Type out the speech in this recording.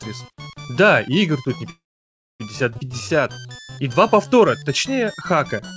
Тетрис. Да, игр тут не 52, 50 и два повтора, точнее хака.